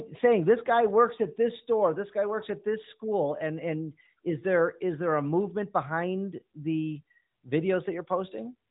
saying this guy works at this store, this guy works at this school, and and is there is there a movement behind the videos that you're posting?